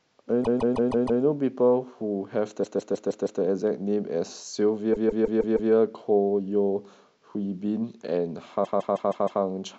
I know people who have the exact name as Sylvia Kho Yeo Hwee Bin and Hang